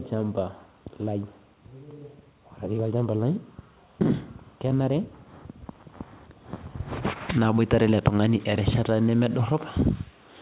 olchamba lai narik olchamba lai kenare naboitare eletungani erishata nemedoropagira